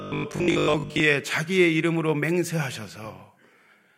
더 높은 이가 없기에 자기의 이름으로 맹세하셔서